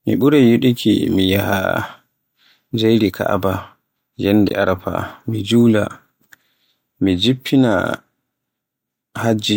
mi ɓuray yiɗuki mi yaha njayri Ka'aba nyande Arafa, mi juula, mi jiffina Hajji